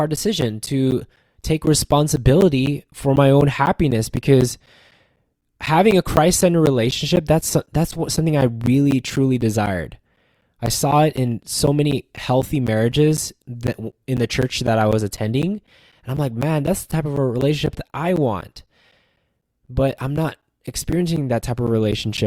hard decision to take responsibility for my own happiness because having a Christ-centered relationship that's that's what something I really truly desired. I saw it in so many healthy marriages that in the church that I was attending, and I'm like, man, that's the type of a relationship that I want. But I'm not experiencing that type of relationship